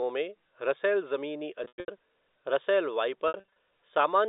में रसेल ज़मीनी अजगर, रसेल वाइपर, सामान्य